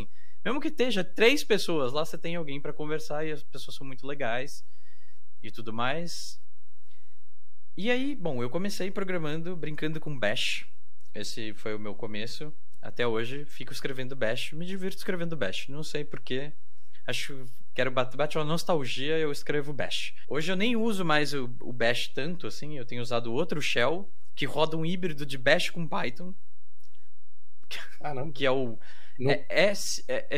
mesmo que esteja três pessoas, lá você tem alguém para conversar e as pessoas são muito legais e tudo mais. E aí, bom, eu comecei programando brincando com Bash. Esse foi o meu começo. Até hoje, fico escrevendo Bash, me divirto escrevendo Bash. Não sei porquê. Acho quero bater bate uma nostalgia, eu escrevo Bash. Hoje eu nem uso mais o, o Bash tanto assim, eu tenho usado outro shell que roda um híbrido de Bash com Python. Ah, não. Que é o é, é, S, é, é